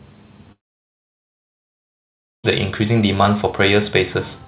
the increasing demand for prayer spaces